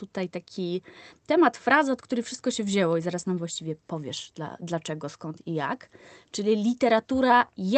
tutaj taki temat, frazę, od której wszystko się wzięło i zaraz nam właściwie powiesz dla, dlaczego, skąd i jak, czyli literatura